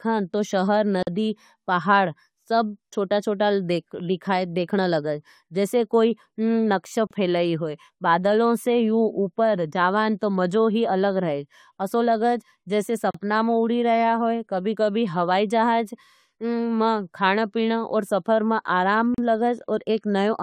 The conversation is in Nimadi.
तो शहर, नदी, पहाड, सब छोटा-छोटा देखना लगज। जैसे कोई नक्ष फेलाई होई, बादलों से यू उपर जावान, तो मजो ही अलग रहें। असो लगज, जैसे सपना में उड़ी रहा होई, कभी-कभी हवाई जहाज में खान पीन, सफर में आराम लगज।